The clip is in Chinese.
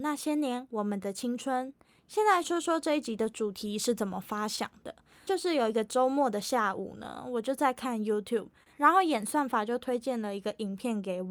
那些年我们的青春。先来说说这一集的主题是怎么发想的。就是有一个周末的下午呢，我就在看 YouTube，然后演算法就推荐了一个影片给